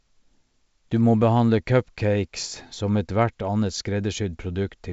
Du må behandle cupcakes som ethvert annet skreddersydd produkt